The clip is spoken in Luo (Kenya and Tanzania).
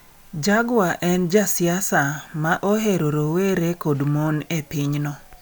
Jaguar en ja siasa ma ohero rowere kod mon e pinyno.